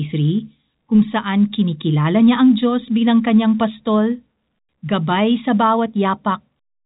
23 kung saan kinikilala niya ang Diyos bilang kanyang pastol? Gabay sa bawat yapak,